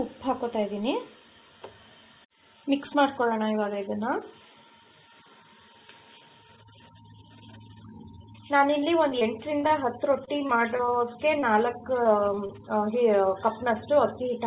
ಉಪ್ಪು ಹಾಕೋತಾ ಇದ್ದೀನಿ ಮಿಕ್ಸ್ ಮಾಡ್ಕೊಳ್ಳೋಣ ಇವಾಗ ಇದನ್ನು ನಾನಿಲ್ಲಿ ಒಂದು ಎಂಟರಿಂದ ಹತ್ತು ರೊಟ್ಟಿ ಮಾಡೋದಕ್ಕೆ ನಾಲ್ಕು ಕಪ್ನಷ್ಟು ಅಕ್ಕಿ ಹಿಟ್ಟು